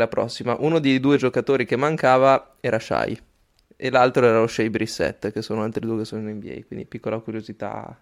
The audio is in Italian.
la prossima uno dei due giocatori che mancava era Shai e l'altro era lo O'Shea Brissett che sono altri due che sono in NBA quindi piccola curiosità